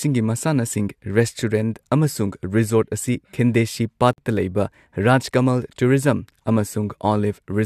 ꯏꯁꯤꯡꯒꯤ ꯃꯁꯥꯟꯅꯁꯤꯡ, ꯔꯦꯁꯇꯨꯔꯦꯟꯠ, ꯑꯃꯁꯨꯡ ꯔꯤꯖꯣꯔꯠ ꯑꯁꯤ ꯈꯤꯟꯗꯦꯁꯤ ꯄꯥꯠꯇ ꯂꯩꯕ ꯔꯥꯖꯀꯃꯜ ꯇꯨꯔꯤꯖꯝ ꯑꯃꯁꯨꯡ ꯑꯣꯂꯤꯚ